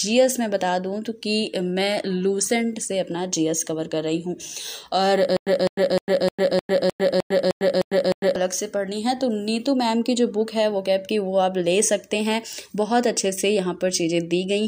जी मैं बता दूँ तो कि मैं लूसेंट से अपना जी कवर कर रही हूँ और अलग से पढ़नी है तो नीतू मैम की जो बुक है वो कैब की वो आप ले सकते हैं बहुत अच्छे से यहाँ पर चीज़ें दी गई